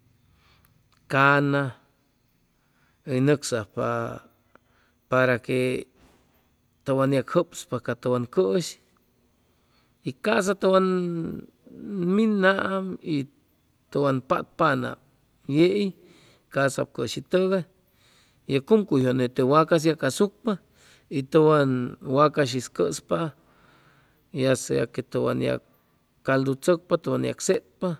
caana, hʉy nʉcsajpa para que tʉwan yag jʉpspa ca tʉwan cʉshi y ca'sa tʉwan minaam y tʉwan patpanam yei casap cʉshi tʉgay ye cumcuyjʉ nete wacas yacasucpa y tʉwan wacas shis cʉspa ya sea que tʉwan yag caldu chʉcpa tʉan yag setpa